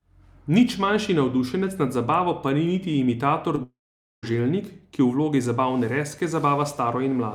Nič manjši navdušenec nad zabavo pa ni niti imitator Koželjnik, ki v vlogi zabavne Rezke zabava staro in